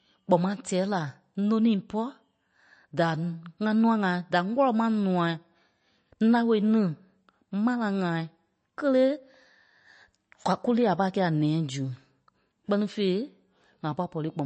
kpɔŋ mâa tɛɛi nônii pɔ́ da ŋá nûa ŋai, da ŋ́gɔlɛ ma nûai, naoi ní, marâa ŋai kélee kwa- kú líi a pâi kɛ̂i a nɛ̃ɛ zu. Kpɛ́ni fêi, ŋa pâi pɔ̂rii kpɔŋ